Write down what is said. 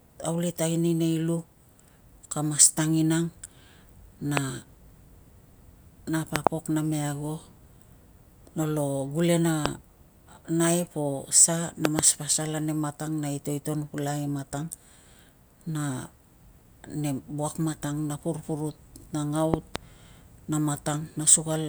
aulitai ni nei lu, ka mas tanginang na na papok name ago. Nolo gule na naip o sa, na mas pasal ane matang na itoiton pulakai e matang, na nem wuak matang na purpurut na ngaut na matang na sukal